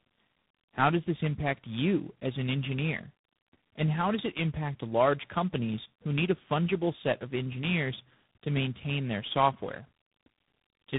How does this impact you as an engineer? And how does it impact large companies who need a fungible set of engineers to maintain their software?